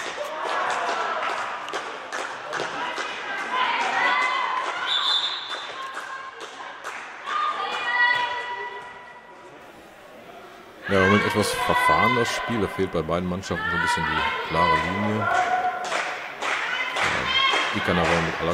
etwas verfahren, das Spiel. Da fehlt bei beiden Mannschaften so ein bisschen die klare Linie. Ja, die kann aber mit aller